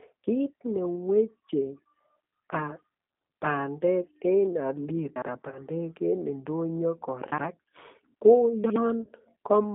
kit neweche aah bandek eng olietab bandek eng indonyo korak ko yon komong